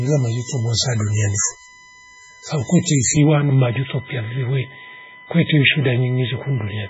majuto moza duniani fo sau kwete ifiwa na majuto pia viriwe kwete ushida nyingi za kundulia